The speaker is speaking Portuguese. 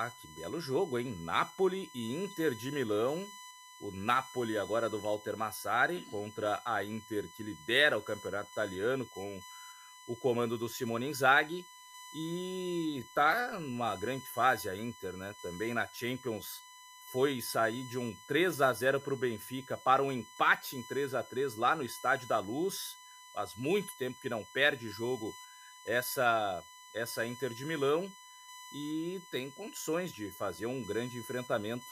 que belo jogo, hein? Napoli e Inter de Milão. O Napoli agora do Walter Massari contra a Inter, que lidera o campeonato italiano com o comando do Simone Inzaghi. E tá numa grande fase a Inter, né? Também na Champions foi sair de um 3 a 0 para o Benfica para um empate em 3 a 3 lá no Estádio da Luz. Faz muito tempo que não perde jogo essa essa Inter de Milão e tem condições de fazer um grande enfrentamento